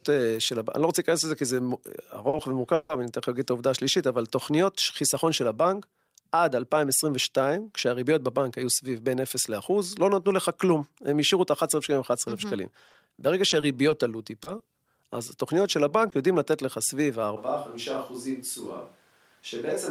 אה, של הבנק, אני לא רוצה להיכנס לזה כי זה ארוך ומורכב, אני תכף אגיד את העובדה השלישית, אבל תוכניות חיסכון של הבנק עד 2022, כשהריביות בבנק היו סביב בין 0 ל-1, לא נתנו לך כלום, הם השאירו את ה-11,000 שקלים, ו 11,000 mm-hmm. שקלים. ברגע שהריביות עלו טיפה, אז התוכניות של הבנק יודעים לתת לך סביב ה-4-5 אחוזים תשואה, שבעצם אנחנו